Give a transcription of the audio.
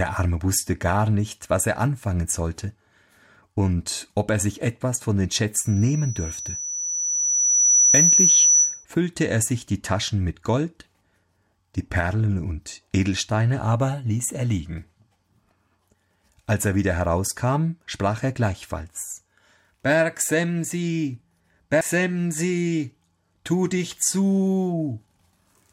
Der Arme wusste gar nicht, was er anfangen sollte und ob er sich etwas von den Schätzen nehmen dürfte. Endlich füllte er sich die Taschen mit Gold, die Perlen und Edelsteine aber ließ er liegen. Als er wieder herauskam, sprach er gleichfalls Bergsemsi, Bergsemsi, tu dich zu.